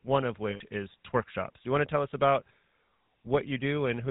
One of which is twerk shops. You want to tell us about what you do and who